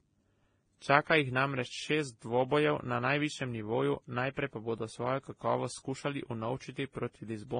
Čaka jih namreč šest dvobojev na najvišjem nivoju, najprej pa bodo svojo kakovost skušali unovčiti proti